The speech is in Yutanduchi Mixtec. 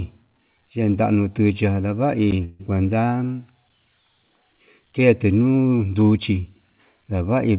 kendano tichi ndavai kuenta kete nuu nduchi ndavai